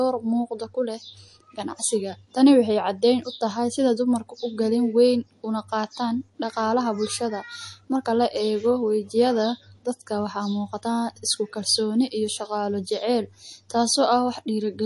dor muqdo kuleh ganacsiga tani waxee aden u tahay sitha dumarka ugalin weyn una qatan daqalaha bulshaada marka laego wajiyaada dadka waxan muqda isku kalsoni iyo shaqalo jacel tas oo ah wax dira